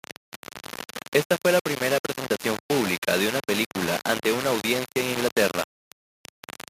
Esta fue la primera presentación pública de una película ante una audiencia en Inglaterra.